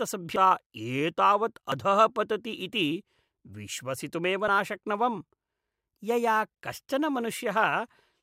विकसितसभ्यता एतावत् अधः पतति इति विश्वसितुमेव नाशक्नवम्, यया कश्चन मनुष्यः